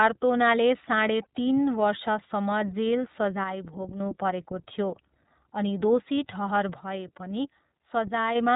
कार्तोनाले साढे तिन वर्षसम्म जेल सजाय भोग्नु परेको थियो अनि दोषी ठहर भए पनि सजायमा